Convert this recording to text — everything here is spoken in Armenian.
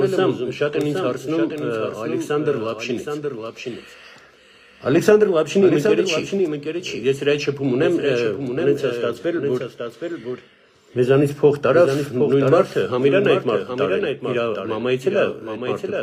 եմ ուզում խոսամ, շատ են ինձ հարցնում Ալեքսանդր Լապշինից։ Ալեքսանդր Լապշինը իմ ընկերը չի։ Ես իր այդ շփում ունեմ, ունենց է ստացվել, որ մեզանից փող տարավ նույն մարդը, համ իրան այդ մարդը տարել, իր մամայից էլ է